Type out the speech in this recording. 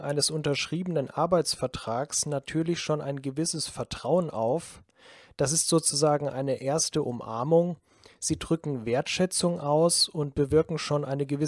eines unterschriebenen Arbeitsvertrags natürlich schon ein gewisses Vertrauen auf. Das ist sozusagen eine erste Umarmung. Sie drücken Wertschätzung aus und bewirken schon eine gewisse